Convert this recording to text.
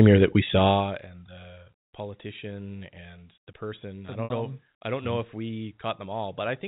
premier that we saw, and the politician, and the person. The I don't mom. know. I don't know mm-hmm. if we caught them all, but I think